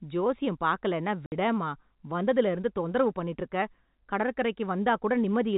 ஜோசியம் பாக்கலேன்னா விடேன்மா, வந்ததுல இருந்து தொந்தரவு பண்ணிட்டு இருக்க. கடற்கரைக்கு வந்தா கூட நிம்மதி